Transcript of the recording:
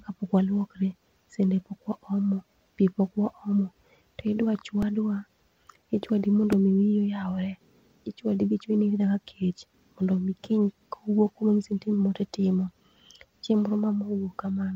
kapok walwokre sende pok waluoko pii pok waomo ti dwaa chwadwa ichwadi mondo wii oyaure ichwadi michwe inind nyaka kech kiny kowuok konyisi ni itim gimoro titimo . chieng moro mamwa owuok kamano